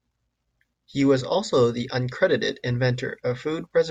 He was also the uncredited inventor of food